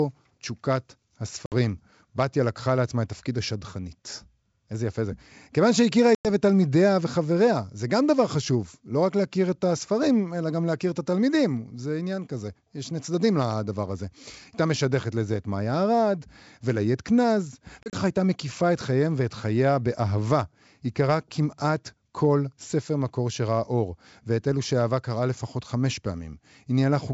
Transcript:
תשוקת הספרים. בתיה לקחה לעצמה את תפקיד השדכנית. איזה יפה זה. כיוון שהכירה היטב את תלמידיה וחבריה, זה גם דבר חשוב. לא רק להכיר את הספרים, אלא גם להכיר את התלמידים. זה עניין כזה. יש שני צדדים לדבר הזה. הייתה משדכת לזה את מאיה ארד, את קנז, וככה הייתה מקיפה את חייהם ואת חייה באהבה. היא קראה כמעט כל ספר מקור שראה אור, ואת אלו שאהבה קראה לפחות חמש פעמים. היא ניהלה חוגים